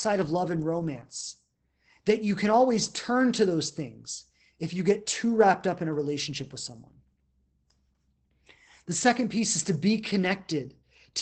of love and romance that you can always turn to those things if you get too wrapped up in a relationship with someone. The second piece is to be connected to